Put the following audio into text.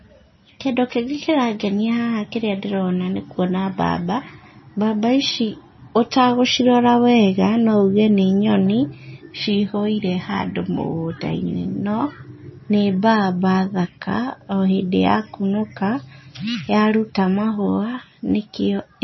kĩndũ kĩngĩ kĩrangenia haha kĩrĩa ndĩrona nĩ kuona mbamba, mbamba ici ũtagũcirora wega nouge nĩ nyoni cihũire handũ mũgũnda-inĩ, no nĩ mbamba thaka, o hĩndĩ yakunũka, yaruta mahũa nĩkĩo